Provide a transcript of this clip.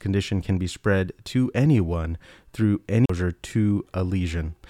condition can be spread to anyone through any exposure to a lesion.